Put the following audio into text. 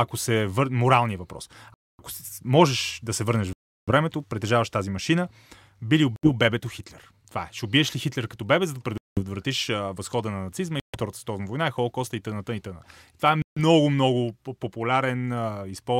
ако се вър... моралния въпрос. Ако можеш да се върнеш в времето, притежаваш тази машина, би ли убил бебето Хитлер? Това е. Ще убиеш ли Хитлер като бебе, за да предотвратиш възхода на нацизма и Втората световна война, и Холокоста и тъна, и тъна. Това е много, много популярен, използван